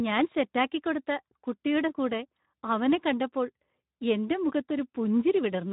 ഞാൻ സെറ്റാക്കിക്കൊടുത്ത കുട്ടിയുടെ കൂടെ അവനെ കണ്ടപ്പോൾ എൻ്റെ മുഖത്തൊരു പുഞ്ചിരി വിടർന്നു.